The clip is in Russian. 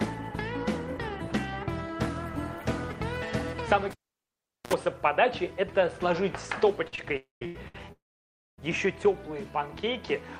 Самый способ подачи – это сложить стопочкой еще теплые панкейки,